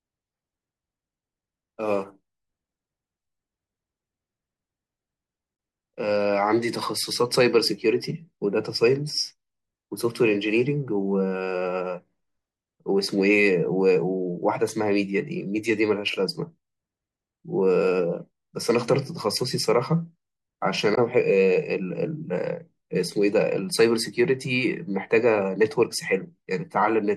آه. اه عندي تخصصات سايبر سيكيورتي وداتا ساينس وسوفت وير انجينيرنج و... آه، واسمه ايه و... وواحده اسمها ميديا دي ميديا دي ملهاش لازمه و... بس انا اخترت تخصصي صراحه عشان انا بحب آه، ال... ال... آه، اسمه ايه ده السايبر سيكيورتي محتاجه نتوركس حلو يعني تتعلم